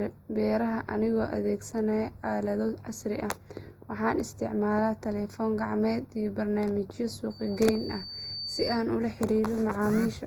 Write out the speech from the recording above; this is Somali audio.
beeraha anigoo adeegsanaya aalado casri ah. Waxaan isticmaalaa taleefan gacmeed iyo barnaamijyo suuqgeyn ah si aan ula xiriiro macaamiisha